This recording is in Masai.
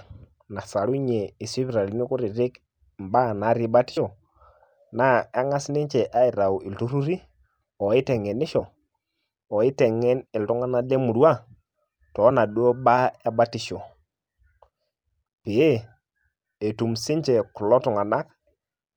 nasarunye isipitalini kutitik imbaa natii batisho, naa eng'as ninche aitau ilturrurri oiteng'enisho, oiteng'en iltung'anak le murua tonaduo mbaa ebatisho. Pe, etum sinche kulo tung'anak